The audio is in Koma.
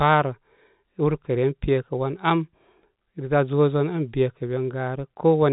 pá rə. Ur kə ren pekə wan ám, da zozon ən be kə bən garə ko wanya.